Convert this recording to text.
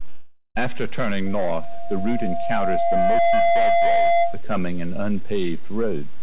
After turning north, the route encounters the Moki Dugway, becoming an unpaved road.